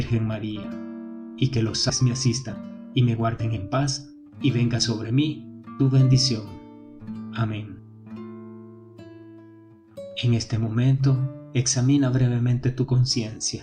Virgen María y que los me asistan y me guarden en paz, y venga sobre mí tu bendición. Amén. En este momento, examina brevemente tu conciencia,